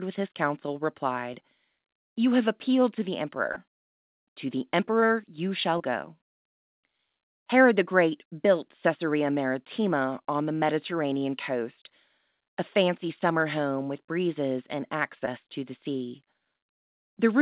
with his council, replied, You have appealed to the emperor. To the emperor you shall go. Herod the Great built Caesarea Maritima on the Mediterranean coast, a fancy summer home with breezes and access to the sea. The